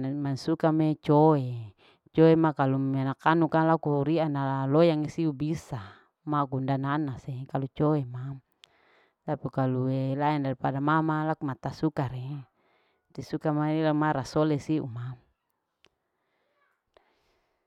mansuka me coe. coe ma kalu mena kanu kang laku ria na loyang siu bisa ma kunda nanase kalu coe ma tapi kalu e laen daripada mama laku mata suka re te suka mai lama rasole si uma.